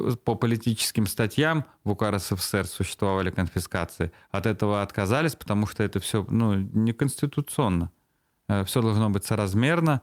по политическим статьям в УКРСФСР существовали конфискации. От этого отказались, потому что это все ну, неконституционно. Э, все должно быть соразмерно